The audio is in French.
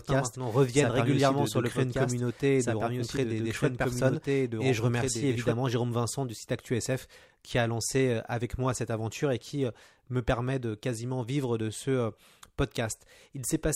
Certains maintenant reviennent régulièrement sur le podcast. Ça a permis aussi de, créer une communauté et de rencontrer des, des, chouettes personnes. Et je remercie évidemment Jérôme Vincent du site ActuSF qui a lancé euh, avec moi cette aventure et qui euh, me permet de quasiment vivre de ce euh, podcast. Il s'est passé